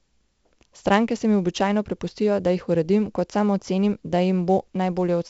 Stranke se mi običajno prepustijo, da jih uredim, kot sam ocenim, da jim bo najbolje